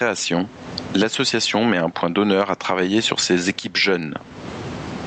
création, l'association met un point d'honneur à travailler sur ces équipes jeunes.